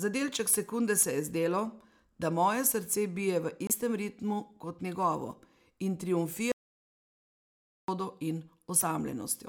Za delček sekunde se je zdelo, da moje srce bije v istem ritmu kot njegovo in triumfira usodo in osamljenostjo.